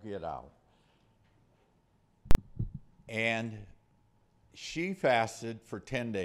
get out. And she fasted for 10